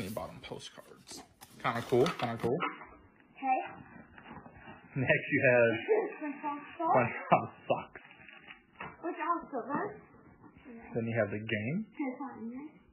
Bottom postcards. Kind of cool, kind of cool. Okay. Next you have SpongeBob socks. SpongeBob socks. Which I'll still love. Then you have the game. This one, nice.